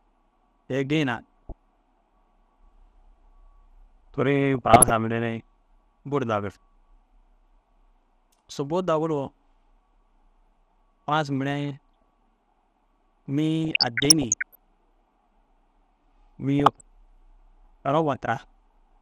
te- u gii na teere furasa mire re na bur dagir. Sûubou daguru Furas mire nii addi ni nii eroba tira